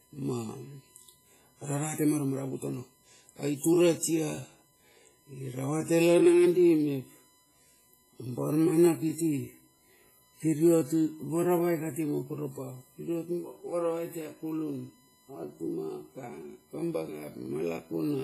ma rarate mara maravut ono. Ai tur atia i ravate la nangandi mep, a baramana kiti kiriot varavaikati makurapau, kiriot varavai atia kulun, atuma ka kabagap malakuna,